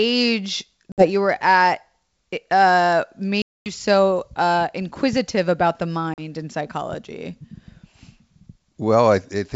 age you were at uh, made so uh, inquisitive about the mind and psychology? Well, I, I think